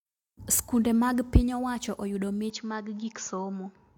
Skunde mag piny owacho oyudo mich mag gik somo